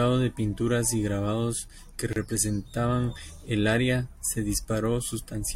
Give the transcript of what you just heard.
de pinturas y grabados que representaban el área se disparó sustancialmente.